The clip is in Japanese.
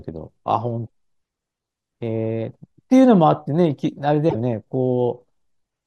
うけど。あ、本えー、っていうのもあってね、いき、あれだね、こ